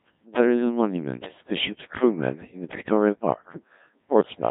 There is a monument to the ship's crew men in Victoria Park, Portsmouth.